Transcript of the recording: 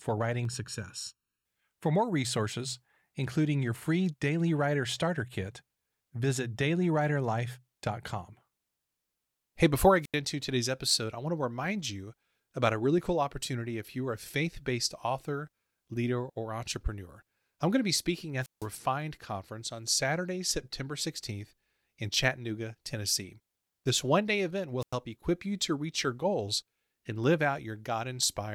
for writing success. For more resources, including your free Daily Writer Starter Kit, visit dailywriterlife.com. Hey, before I into today's episode, I want to remind you about a really cool opportunity if you are a faith based author, leader, or entrepreneur. I'm going to be speaking at Refined Conference on Saturday, September 16th in Chattanooga, Tennessee. This one day event will help equip you to reach your goals and live out your God inspired